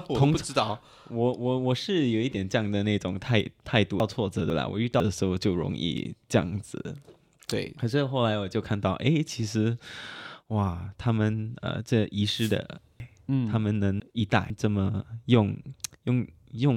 我不知道。我我我是有一点这样的那种态态度啦。我遇到挫折的时候就容易这样子。对。可是后来我就看到，哎，其实，哇，他们呃，这遗失的一代，嗯，他们能这么用用用